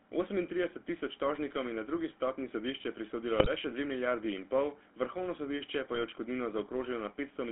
Osemintrideset tisoč tožnikom je na drugi stopnji sodišče prisodilo le še dve milijardi in pol, vrhovno sodišče pa je odškodnino zaokrožilo na petsto